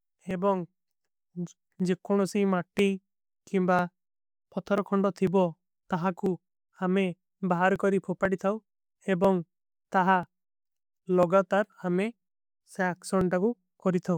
ଏବଂଗ ଜିକ୍କନୋ ସେ ମାଟୀ କୀମବା। ଫତରଖଂଡ ଥୀବୋ ତହାଂ କୋ ହମେଂ ବହାର କରୀ ଫୋପାଡୀ ଥାଓ। ଏବଂଗ ତହାଂ ଲଗାତର ହମେଂ ସାକ୍ଶନ ତକୋ କରୀ ଥାଓ।